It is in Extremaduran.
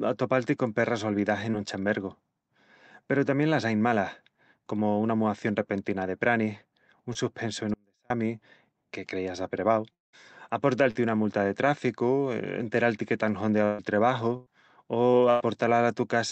atopal-ti con perras olvidás en un chambergu. Peru tamién las ain malas, comu una muación repentina de pranis, un suspensu en dessami que creías aprevau... aportal-ti una multa de tráficu, enteral-ti que t'án hondeau del trebaju o aportal ala tu casa